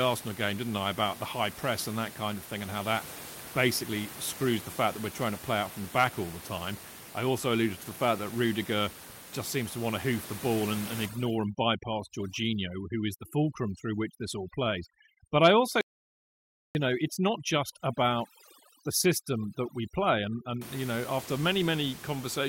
Arsenal game, didn't I? About the high press and that kind of thing, and how that basically screws the fact that we're trying to play out from the back all the time. I also alluded to the fact that Rudiger just seems to want to hoof the ball and, and ignore and bypass Jorginho, who is the fulcrum through which this all plays. But I also you know, it's not just about the system that we play. And, and you know, after many, many conversations